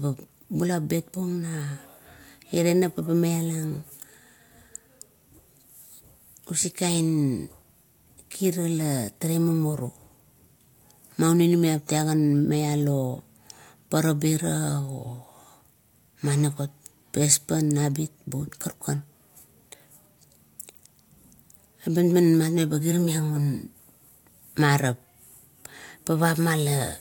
bula bet buong na ire nop la ba mialang usik kaen kira, la tale mumuru. Non inamanip talagan maialo parabira o mamagat espan nabit o karukan, ebat man matmeba meraung, marap pavap ma la